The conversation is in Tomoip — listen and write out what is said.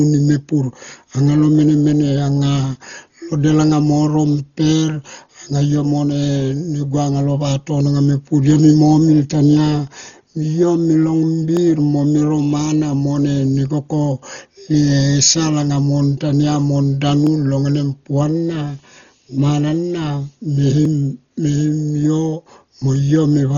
ni me pur anga lo mene anga lo del anga mo ro mper anga yo mone gua alo vatono anga mepur yo mimo mil tania. Yo me long bin mo ne ro mana mo ne koko lo esal anga mon tania mon tanun long vanem puana. Mana na me him yo mo yo me